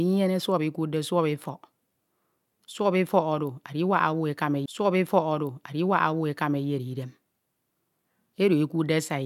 imemyene shọp ekuudde shọp efọk, shọp efọk oro adiwak owu ekema eyere idem, ero ekuudde saika